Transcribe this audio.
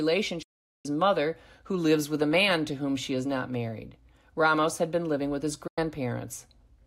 relationship mother, who lives with a man to whom she is not married. Ramos had been living with his grandparents.